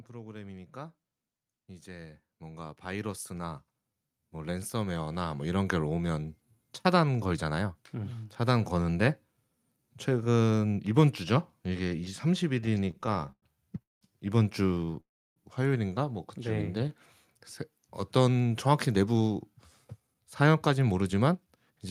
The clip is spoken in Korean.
프로그램이니까 이제 뭔가 바이러스나 뭐 랜섬웨어나 뭐 이런 게 오면 차단 걸잖아요. 음. 차단 거는데 최근 이번 주죠? 이게 30일이니까 이번 주 화요일인가 뭐 그쯤인데 네. 어떤 정확히 내부 사양까지는 모르지만